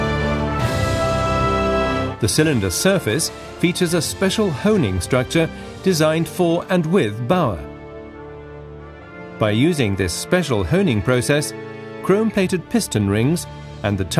The cylinder surface features a special honing structure designed for and with Bauer. By using this special honing process, chrome-plated piston rings and the